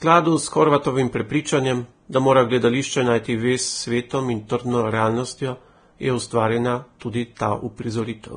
skladu s Horvatovim prepričanjem, da mora gledališče najti vez s svetom in trdno realnostjo, je ustvarjena tudi ta uprizoritev.